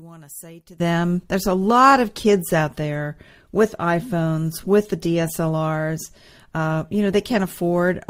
want to say to them. There's a lot of kids out there with iPhones, with the DSLRs. Uh, you know, they can't afford